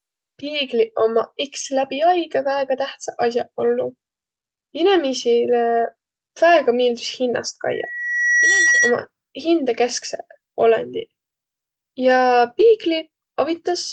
Piigliq ommaq iks läbi aigõ väega tähtsäq as'aq olnuq. Inemiisile väega miildüs hinnäst kaiaq. Inemiseq ommaq hindäkeskseq olõndiq ja piigli avitas